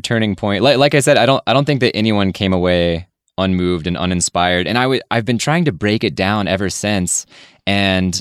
turning point. Like, like I said, I don't I don't think that anyone came away unmoved and uninspired. And I would I've been trying to break it down ever since and